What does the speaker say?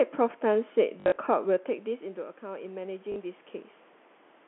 Prof Tan said the court will take this into account in managing this case